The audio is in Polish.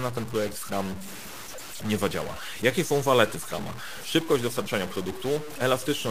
na ten projekt Scrum, nie zadziała. Jakie są w Scrama? Szybkość dostarczania produktu, elastyczność